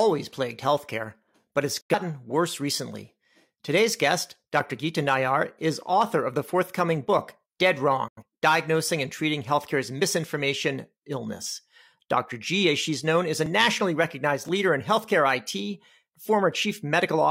always plagued healthcare, but it's gotten worse recently. Today's guest, Dr. Geeta Nayyar, is author of the forthcoming book, Dead Wrong Diagnosing and Treating Healthcare's Misinformation Illness. Dr. G, as she's known, is a nationally recognized leader in healthcare IT, former chief medical